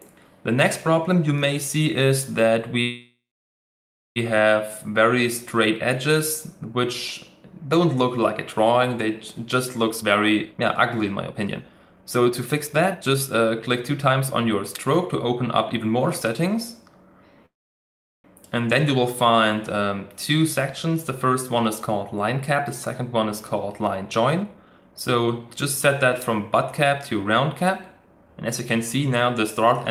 The next problem you may see is that we have very straight edges, which don't look like a drawing. They just looks very yeah, ugly in my opinion. So to fix that, just uh, click two times on your stroke to open up even more settings and then you will find um, two sections. The first one is called line cap, the second one is called line join. So just set that from butt cap to round cap. And as you can see now the start